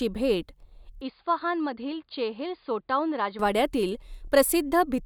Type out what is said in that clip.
भेट इस्फहानमधील Chehel Sotoun राजवाड्यातील प्रसिद्ध